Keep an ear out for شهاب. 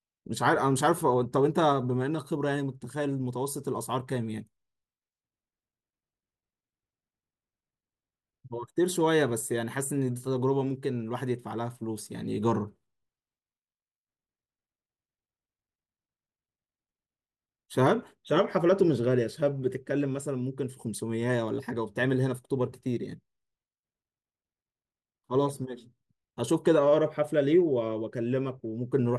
مش عارف انا مش عارف هو- طب انت بما انك خبرة يعني متخيل متوسط الاسعار كام يعني هو كتير شوية بس يعني حاسس ان دي تجربة ممكن الواحد يدفع لها فلوس يعني يجرب شهاب شهاب حفلاته مش غالية شهاب بتتكلم مثلا ممكن في 500 ولا حاجة وبتعمل هنا في اكتوبر كتير يعني خلاص ماشي هشوف كده اقرب حفلة ليه و- واكلمك وممكن نروح